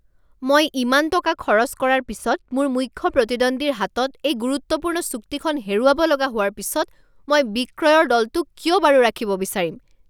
মই ইমান টকা খৰচ কৰাৰ পিছত মোৰ মুখ্য প্ৰতিদ্বন্দ্বীৰ হাতত এই গুৰুত্বপূৰ্ণ চুক্তিখন হেৰুৱাব লগা হোৱাৰ পিছত মই বিক্ৰয়ৰ দলটোক কিয় বাৰু ৰাখিব বিচাৰিম?